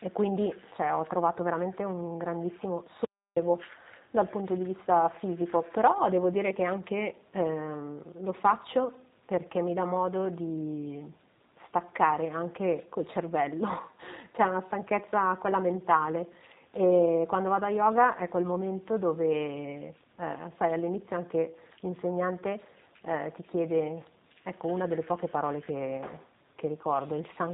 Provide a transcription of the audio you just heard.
e quindi cioè, ho trovato veramente un grandissimo sollievo dal punto di vista fisico, però devo dire che anche ehm, lo faccio perché mi dà modo di staccare anche col cervello, c'è una stanchezza quella mentale e quando vado a yoga è quel momento dove, eh, sai, all'inizio anche l'insegnante eh, ti chiede, ecco, una delle poche parole che, che ricordo, il